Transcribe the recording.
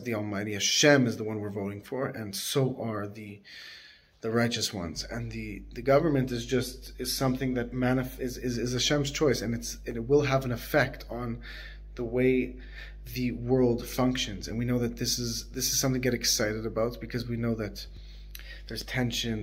the Almighty. Hashem is the one we're voting for, and so are the the righteous ones. And the the government is just is something that manif- is, is is Hashem's choice, and it's it will have an effect on the way the world functions. And we know that this is this is something to get excited about because we know that there's tension,